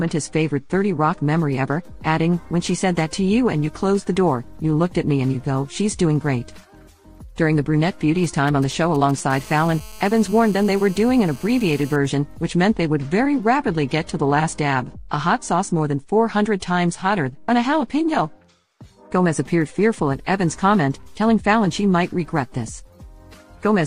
his favorite 30 Rock memory ever, adding, When she said that to you and you closed the door, you looked at me and you go, She's doing great. During the brunette beauty's time on the show alongside Fallon, Evans warned them they were doing an abbreviated version, which meant they would very rapidly get to the last dab, a hot sauce more than 400 times hotter than a jalapeno. Gomez appeared fearful at Evans' comment, telling Fallon she might regret this. Gomez